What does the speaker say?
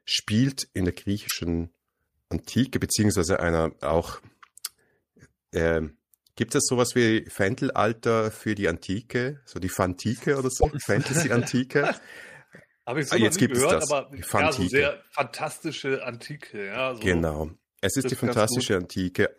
spielt in der griechischen Antike, beziehungsweise einer auch, äh, Gibt es sowas wie Fentelalter für die Antike, so die Fantike oder so, Fantasy-Antike? Habe ich so ah, jetzt gibt gehört, das. aber Fantike. ja, so sehr fantastische Antike. Ja, so genau. Es ist die fantastische Antike,